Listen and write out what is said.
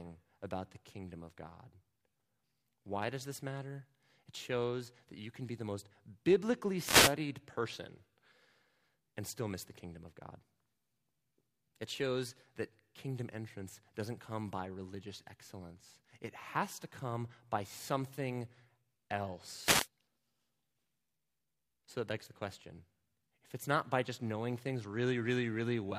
about the kingdom of God. Why does this matter? It shows that you can be the most biblically studied person and still miss the kingdom of God. It shows that kingdom entrance doesn't come by religious excellence, it has to come by something else. So that begs the question if it's not by just knowing things really, really, really